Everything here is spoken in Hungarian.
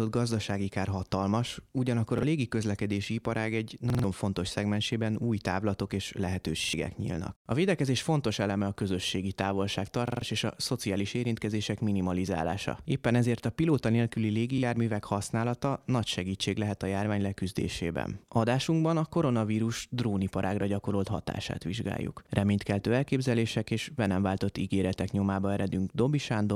gazdasági kár hatalmas, ugyanakkor a közlekedési iparág egy nagyon fontos szegmensében új távlatok és lehetőségek nyílnak. A védekezés fontos eleme a közösségi távolságtartás és a szociális érintkezések minimalizálása. Éppen ezért a pilóta nélküli légijárművek használata nagy segítség lehet a járvány leküzdésében. Adásunkban a koronavírus dróniparágra gyakorolt hatását vizsgáljuk. Reménykeltő elképzelések és be nem váltott ígéretek nyomába eredünk Dobi Sándorral,